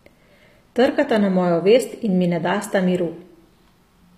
Trkata na mojo vest in mi ne dasta miru.